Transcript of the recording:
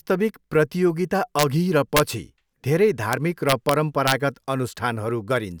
वास्तविक प्रतियोगिता अघि र पछि धेरै धार्मिक र परम्परागत अनुष्ठानहरू गरिन्छ।